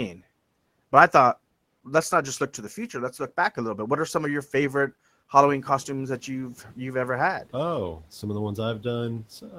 But I thought let's not just look to the future, let's look back a little bit. What are some of your favorite Halloween costumes that you've you've ever had? Oh, some of the ones I've done. So,